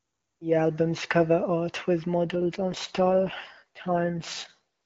The album's cover art was modeled on "Star Time"'s.